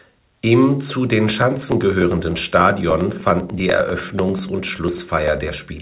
Im zu den Schanzen gehörenden Stadion fanden die Eröffnungs- und Schlussfeier der Spiele